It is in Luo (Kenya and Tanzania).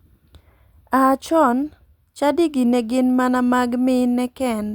A chon, chadigi ne gin mana mag mine kende.